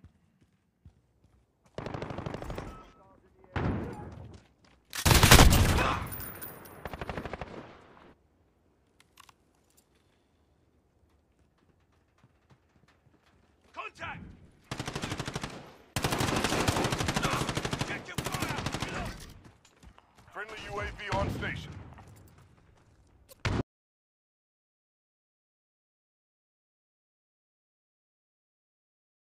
Contact! Friendly UAV